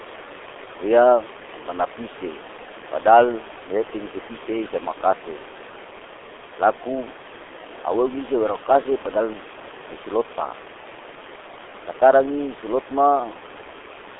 waleihi riya antar napise padahan meti me pise pise sewa kase, laku au eu lise welokasi padahal me solot ta. sakarang ni solot ma